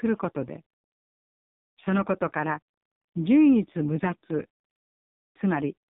ることでそのことから純一無雑つまり